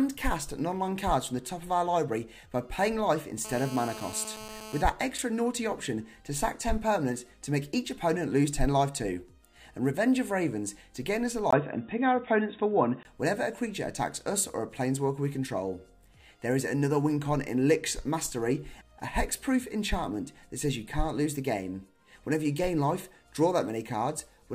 and cast non-land cards from the top of our library by paying life instead of mana cost, with that extra naughty option to sack 10 permanents to make each opponent lose 10 life too and Revenge of Ravens to gain us a life and ping our opponents for one whenever a creature attacks us or a planeswalker we control. There is another wincon in Lich's Mastery, a hexproof enchantment that says you can't lose the game. Whenever you gain life, draw that many cards.